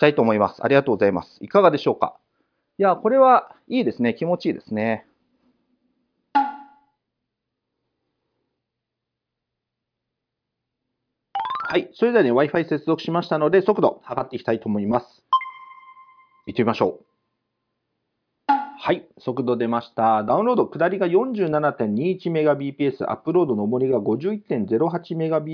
たいと思います。ありがとうございます。いかがでしょうかいや、これはいいですね。気持ちいいですね。それではね、Wi-Fi 接続しましたので、速度測っていきたいと思います。行ってみましょう。はい、速度出ました。ダウンロード、下りが 47.21Mbps、アップロード上りが 51.08Mbps